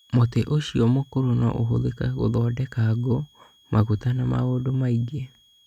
Mũtĩ ũcio mũkũrũ no ũhũthĩrũo gũthondeka ngũ, maguta, na maũndũ mangĩ.